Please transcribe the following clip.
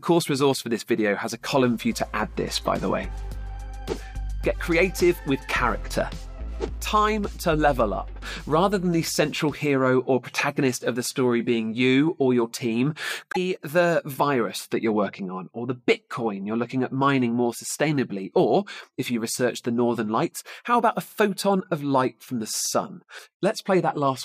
course resource for this video has a column for you to add this, by the way. Get creative with character. Time to level up. Rather than the central hero or protagonist of the story being you or your team, be the virus that you're working on, or the Bitcoin you're looking at mining more sustainably? Or, if you research the northern lights, how about a photon of light from the sun? Let's play that last